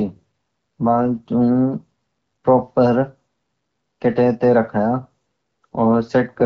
बॉल ते प्रॉपर कटेते रखा और सेट